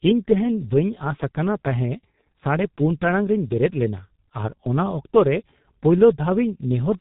ᱤᱧ ᱛᱮᱦᱮᱧ ᱵᱟᱹᱧ ᱟᱸᱥ ᱟᱠᱟᱱ ᱛᱟᱦᱮᱸ ᱔ᱺ᱓᱐ ᱴᱟᱲᱟᱝ ᱨᱮᱧ ᱵᱮᱨᱮᱫ ᱞᱮᱱᱟ ᱟᱨ ᱚᱱᱟ ᱚᱠᱛᱚ ᱨᱮ ᱯᱳᱭᱞᱳ ᱫᱷᱟᱣᱤᱧ ᱱᱮᱦᱚᱨ